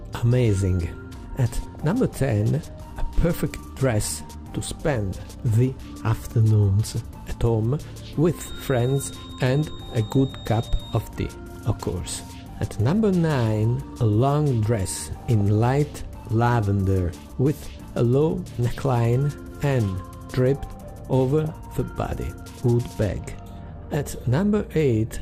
amazing. At number 10, a perfect dress to spend the afternoons at home with friends and a good cup of tea. Of course, At number 9, a long dress in light lavender with a low neckline and draped over the body, wood bag. At number 8,